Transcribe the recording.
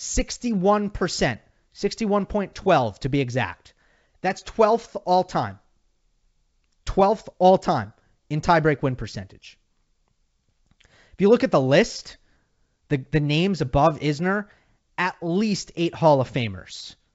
61%, 61.12 to be exact. That's 12th all time. 12th all time in tiebreak win percentage. If you look at the list, the, the names above Isner, at least eight Hall of Famers.